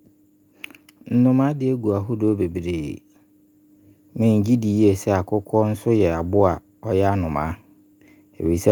Nnomaa deɛ gu ahodoɔ bebree. Megyedi yie sɛ, Akokɔ nso yɛ aboa a ɔyɛ anomaa Ɛfiri sɛ